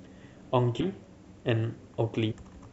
Onkyo Mary and Oakley